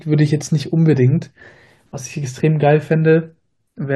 würde ich jetzt nicht unbedingt. Was ich extrem geil fände, wäre